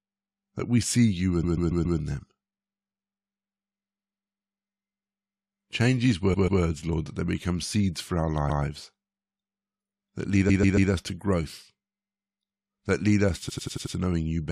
that we see you in them. Change these words, Lord, that they become seeds for our lives, that lead us to growth, that lead us to knowing you